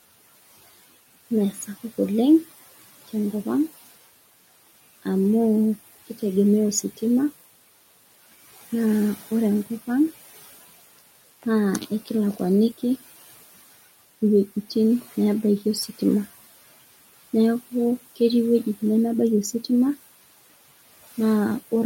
mesapuk Oleng' tenkop ang' amu kitegemea ositima na ore enkop ang' ekilakwaniki wuejitin natii ositima neaku ketii wuejitin nemebaki ositima na ore